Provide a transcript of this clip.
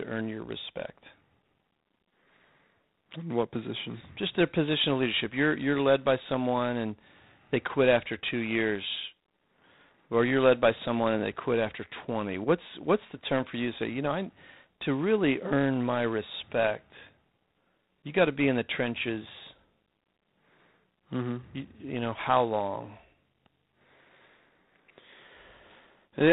earn your respect. In what position? Just their position of leadership. You're you're led by someone and they quit after two years, or you're led by someone and they quit after twenty. What's what's the term for you to say? You know, I to really earn my respect, you got to be in the trenches. Mm-hmm. You, you know how long? Yeah,